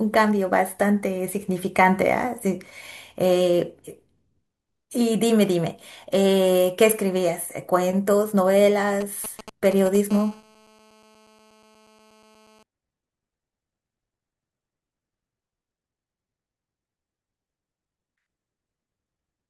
un cambio bastante significante, ¿ah? Sí. Eh, y dime, dime, eh, ¿qué escribías? Eh, ¿Cuentos, novelas, periodismo?